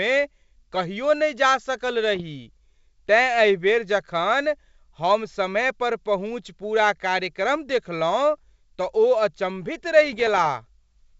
कहियो नहि जा सकल रही तेँ एहि बेर जखन हम समय पर पहुँचि पूरा कार्यक्रम देखलहुँ तँ ओ अचम्भित रहि गेलाह।